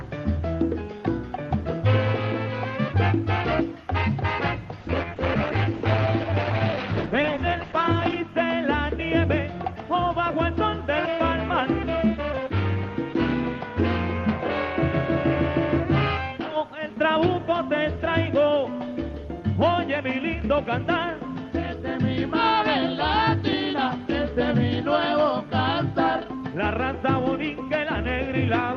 cantar. Este es mi madre latina, este es mi nuevo cantar. La raza borinque, la negra y la